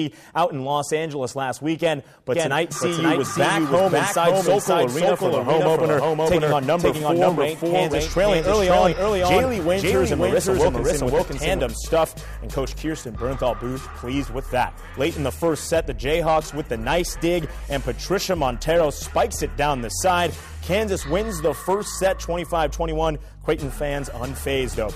out in Los Angeles last weekend, but tonight CU was back home inside Sokol Arena for the home opener, taking on number four ranked Kansas. Trailing early on, Jaali Winters and Marissa Wilkinson with a tandem stuff, and Coach Kirsten Bernthal Booth pleased with that. Late in the first set, the Jayhawks with the nice dig, and Patricia Montero spikes it down the side. Kansas wins the first set 25-21. Creighton fans unfazed though,